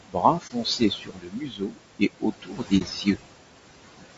brun foncé sur le museau et autour des yeux.